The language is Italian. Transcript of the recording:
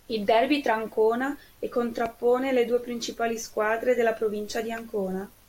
Il derby tra Ancona e contrappone le due principali squadre della provincia di Ancona.